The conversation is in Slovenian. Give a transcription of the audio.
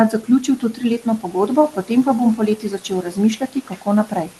rad zaključil to triletno pogodbo, potem pa bom poleti začel razmišljati, kako naprej.